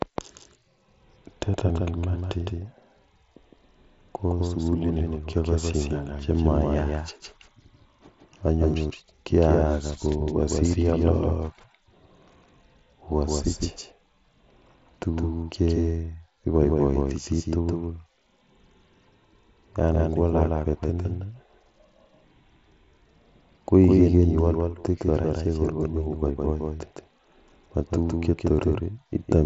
Dedan Kimathi ko sukulit ni ko kiakaschi ng'al che mayach. Kiakas kou kasirya lagok ko kasich tuguk che ipaipaiti chi tugul. Yani ngowa lakwet ine ko ikenyi walutik kora che kor ko nyukopaipaitin matukuk che torin,